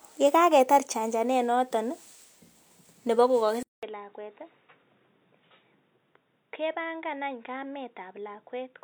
kapangan any kamet ab lakwet